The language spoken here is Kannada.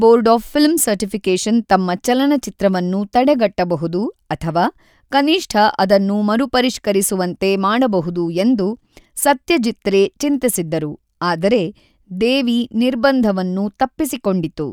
ಬೋರ್ಡ್ ಆಫ್ ಫಿಲ್ಮ್ ಸರ್ಟಿಫಿಕೇಷನ್ ತಮ್ಮ ಚಲನಚಿತ್ರವನ್ನು ತಡೆಗಟ್ಟಬಹುದು ಅಥವಾ ಕನಿಷ್ಠ ಅದನ್ನು ಮರುಪರಿಷ್ಕರಿಸುವಂತೆ ಮಾಡಬಹುದು ಎಂದು ಸತ್ಯಜೀತ್ ರೇ ಚಿಂತಿಸಿದ್ದರು, ಆದರೆ 'ದೇವಿ' ನಿರ್ಬಂಧವನ್ನು ತಪ್ಪಿಸಿಕೊಂಡಿತು.